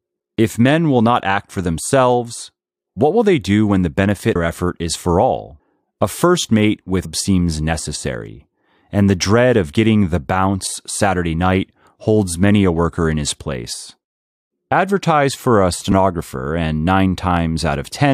If men will not act for themselves, what will they do when the benefit their effort is for all? A first mate with seems necessary, and the dread of getting the bounce Saturday night holds many a worker in his place advertise for a stenographer, and nine times out of ten